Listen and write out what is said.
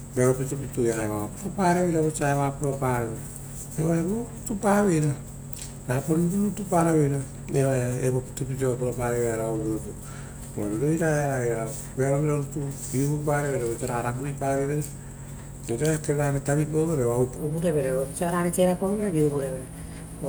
vearo pitupitu ia era oa purapareveira vosia eva ra purapareveira, evaia roru rutu paveira rapa ruipa rutu paveira eva ia evo pitupitu oa purapareveira ra ovureoto. Ova roira era, vearo vira rutu vi uvupare vosa ra raguipavivere vosa ekerarore tavipauvere oa uvurevere oo vosa rerare kerapauvere ra vi uvurevere. oo